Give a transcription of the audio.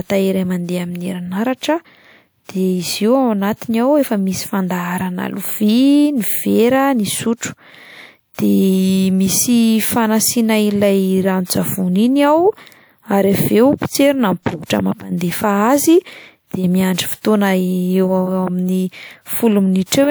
iray mandeha amin'ny herinaratra, de izy io ao anatiny ao efa misy fandaharana lovia, ny vera, ny sotro, de misy fanasiana ilay ranon-tsavony iny ao, ary avy eo potserina ny bokotra mampandefa azy de miandry fotoana eoeo amin'ny folo minitra eo